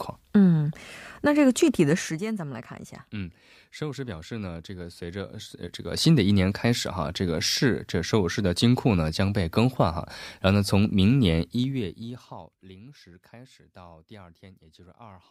况。嗯，那这个具体的时间咱们来看一下。嗯，税务师表示呢，这个随着这个新的一年开始哈，这个市这税务市的金库呢将被更换哈。然后呢，从明年一月一号零时开始到第二天，也就是二号